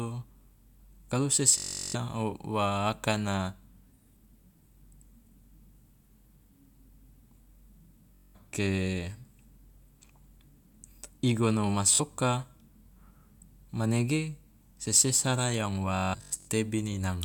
kalu sesera wo wa akana pake igono ma soka manege sesera yang wa si tebini nanga